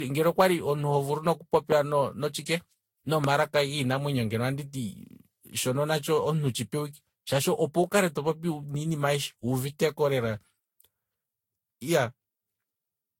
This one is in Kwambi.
ngele okwali omuntu ho vulu noku popya no- notshike, nomalaka giinamwenyo ngeno anditi, shono natsho omuntu tshi pewa ike, opo wukale to popi niinima yaishe wuuviteko lela, iyaaa.